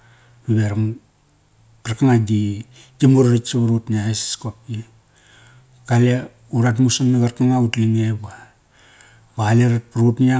di veram karkanga gi, gi muraritk savarut ngia es kopki. Kale urat mudang na qarkana ut lange. Ba qale rat par ut ni yanga